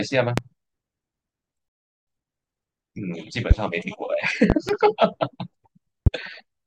西亚吗？嗯，基本上没听过哎，